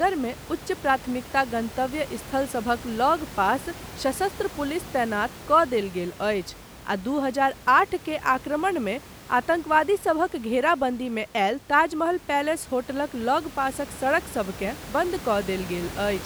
नगरमे उच्च प्राथमिकता गन्तव्य स्थलसभक लग पास सशस्त्र पुलिस तैनात कऽ देल गेल अछि, आ दू हजार आठ के आक्रमणमे आतङ्कवादीसभक घेराबन्दीमे आयल ताजमहल पैलेस होटलक लग पासक सड़कसभकेँ बन्द कऽ देल गेल अछि।